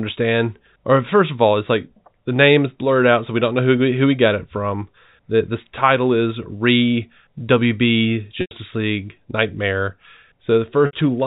understand. Or first of all, it's like the name is blurred out, so we don't know who we, who we got it from. The, this title is Re WB Justice League Nightmare. So the first two